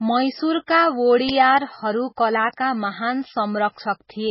मैसुरका वोडियारहरू कलाका महान संरक्षक थिए।